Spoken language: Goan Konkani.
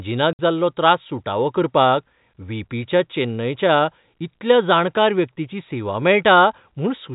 इंजिनाक जाल्लो त्रास सुटावो करपाक व्ही. पी. ह्या चेन्नयच्या इतल्या जाणकार व्यक्तीची सेवा मेळटा म्हूण